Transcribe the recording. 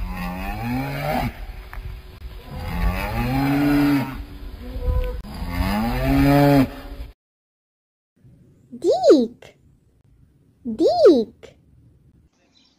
ديك ديك